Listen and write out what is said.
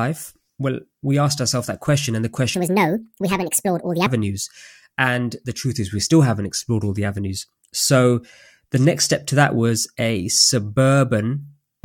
life? Well, we asked ourselves that question, and the question was no, we haven't explored all the avenues. And the truth is, we still haven't explored all the avenues. So the next step to that was a suburban, I